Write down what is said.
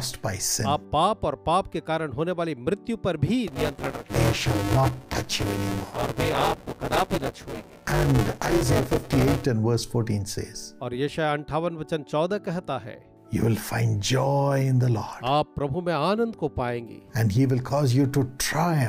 Cost by sin आप पाप और पाप के कारण होने वाली मृत्यु पर भी नियंत्रण रखेंगे they shall not touch you anymore और वे आपको कदापि न छुएंगे and Isaiah 58 and verse 14 says और यशाया 58 वचन 14 कहता है you will find joy in the Lord. आप प्रभु में आनंद को पाएंगे. And He will cause you to triumph.